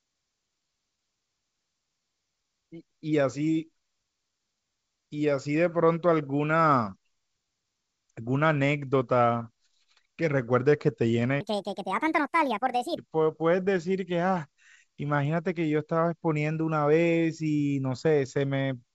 Y, y así, y así de pronto alguna, alguna anécdota que recuerdes que te llene, que, que, que te da tanta nostalgia por decir, pu- puedes decir que, ah, imagínate que yo estaba exponiendo una vez y no sé, se me